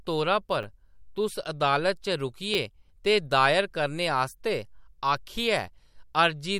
आमतौरा पर, तुस अदालत च रुकियै ते दायर करने आस्तै आखियै अर्जी